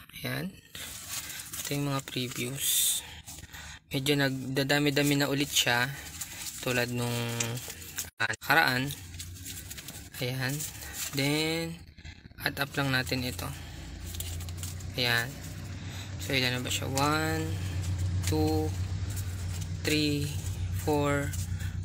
Yan. Ito yung mga previews medyo nagdadami-dami na ulit siya tulad nung uh, nakaraan ayan then add up lang natin ito ayan so ilan na ba siya 1 2 3 4 5